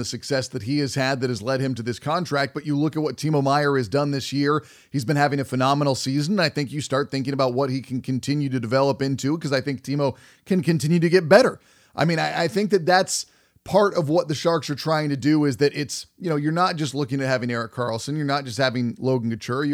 the success that he has had that has led him to this contract. But you look at what Timo Meier has done this year. He's been having a phenomenal season. I think you start thinking about what he can continue to develop into because I think Timo can continue to get better. I mean, I, I think that that's part of what the Sharks are trying to do is that it's, you know, you're not just looking at having Erik Karlsson, you're not just having Logan Couture. You